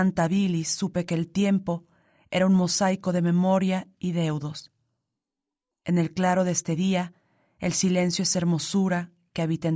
tanta bilis, supe que el tiempo era un mosaico de memoria y deudos. En el claro de este día, el silencio es hermosura que habita